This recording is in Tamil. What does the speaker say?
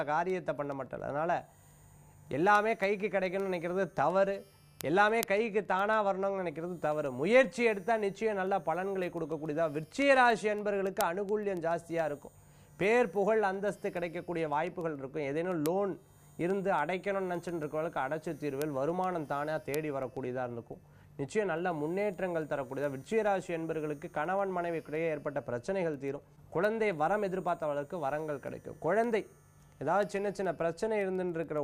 காரியத்தை பண்ண மாட்டேன் அதனால் எல்லாமே கைக்கு கிடைக்கணும்னு நினைக்கிறது தவறு எல்லாமே கைக்கு தானாக வரணும்னு நினைக்கிறது தவறு முயற்சி எடுத்தால் நிச்சயம் நல்ல பலன்களை கொடுக்கக்கூடியதாக விருச்சிய ராசி அன்பர்களுக்கு அனுகூல்யம் ஜாஸ்தியாக இருக்கும் பேர் புகழ் அந்தஸ்து கிடைக்கக்கூடிய வாய்ப்புகள் இருக்கும் ஏதேனும் லோன் இருந்து அடைக்கணும்னு நினச்சிட்டு இருக்கிறவங்களுக்கு அடைச்ச தீர்வில் வருமானம் தானாக தேடி வரக்கூடியதாக இருக்கும் நிச்சயம் நல்ல முன்னேற்றங்கள் தரக்கூடியதாக விருச்சிகராசி என்பர்களுக்கு கணவன் மனைவிக்கிடையே ஏற்பட்ட பிரச்சனைகள் தீரும் குழந்தை வரம் எதிர்பார்த்தவர்களுக்கு வரங்கள் கிடைக்கும் குழந்தை ஏதாவது சின்ன சின்ன பிரச்சனை இருந்துட்டு இருக்கிற